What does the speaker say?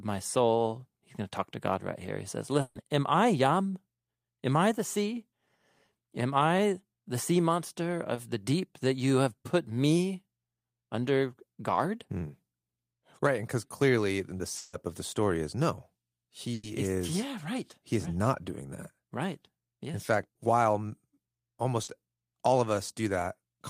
of my soul. He's going to talk to God right here. He says, Listen, am I Yam? Am I the sea? Am I the sea monster of the deep that you have put me under guard? Mm. Right, and because clearly the setup of the story is no, he is. Yeah, right. He is right. not doing that. Right. Yes. In fact, while almost all of us do that